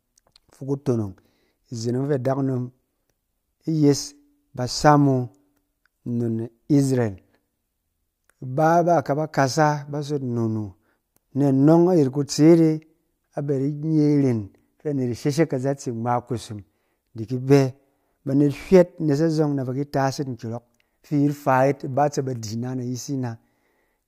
fi ku tonong, izen ɔng fɛ adakunom yes basam wu nnon aisreal. Iba ba a ka ba kasa ba sot nnon wu. Ne anɔng ayɛt kutseet e, a bɛ di nye irèn fɛ anet isheshek kazatse ngma kusum di ki bɛ. Banet hywɛt nes azɔng na ba ki tas yin nkyɔrɔk fi i yit fa yit, iba ba tse ba di ina na ayisi na.